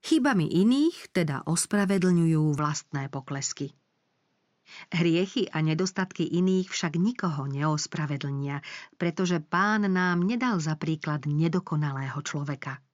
Chybami iných teda ospravedlňujú vlastné poklesky. Hriechy a nedostatky iných však nikoho neospravedlnia, pretože pán nám nedal za príklad nedokonalého človeka.